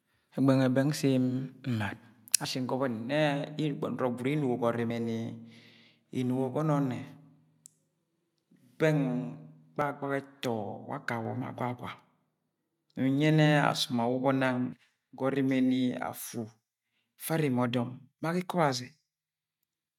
ẹgbẹn ngẹ bẹng nsi nmad ashi ngọbọ ni ne nọrọ gwud inugo ga ọrimini, inugo ga ọnọne beng gbagagabaga ẹtọ wa akawọ ma gwagwa mi nyẹnẹ asọm awọbọ nang ga ọrimini afu afa areme ọdọm ma ga ikọbazi,